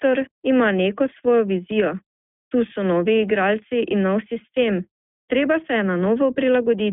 ima neko svojo vizijo, tu so novi igralci in nov sistem, treba se je na novo prilagoditi.